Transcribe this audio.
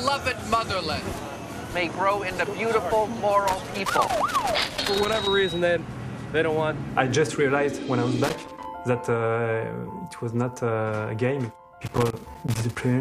beloved motherland, may grow into beautiful, moral people. For whatever reason, they, they don't want. I just realized when I was back that uh, it was not uh, a game. People disappearing